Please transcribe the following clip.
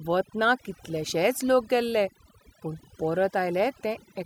वतना कितलेशेंच लोक गेल्ले, पूण परत आयलें तें